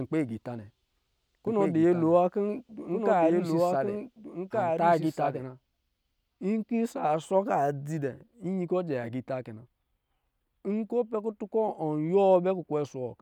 npi agita nnɛ nkɔ̄ a risisa dɛ an ta agita. Kɛ̄ na, nkɔ̄ isa sɔ. Kɔ̄ a dzi dɛ iyi kɔ ajɛ na gā ita kɛna, nkɔ̄ ɔ pɛ kutu kɔ̄ wɔ yiwɔ bɛ kukwe ɔsɔ̄ wɔ